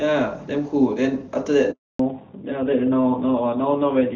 ya damn cool then after that now then after that now now now very